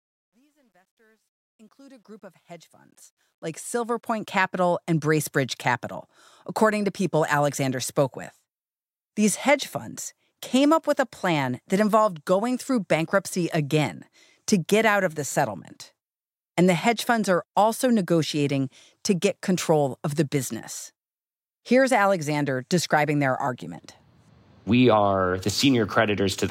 These investors include a group of hedge funds like Silverpoint Capital and Bracebridge Capital, according to people Alexander spoke with. These hedge funds came up with a plan that involved going through bankruptcy again to get out of the settlement. And the hedge funds are also negotiating to get control of the business. Here's Alexander describing their argument we are the senior creditors to the